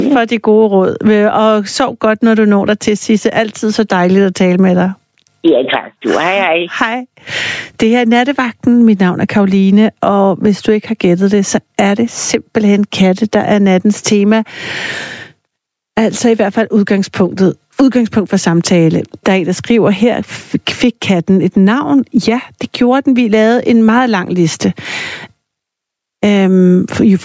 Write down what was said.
ja. for de gode råd. Og sov godt, når du når dig til, Sisse. Altid så dejligt at tale med dig. Ja, tak. Du. Hej, hej. Hej. Det her er nattevagten. Mit navn er Karoline, og hvis du ikke har gættet det, så er det simpelthen katte, der er nattens tema. Altså i hvert fald udgangspunktet. Udgangspunkt for samtale. Der er en, der skriver her, fik katten et navn? Ja, det gjorde den. Vi lavede en meget lang liste øhm,